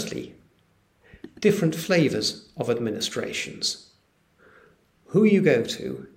Firstly, different flavours of administrations. Who you go to